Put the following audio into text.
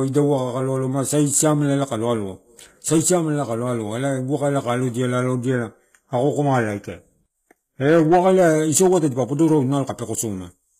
ida uwaka lo aloa ma, sai siamela kai lo aloa. Sai siamela kai lo aloa elai ia uwaka ela kailo alodia, alodia akoakomala aikala ela ia uwaka ela isouai tadipa podo rausu nalo kai peko soma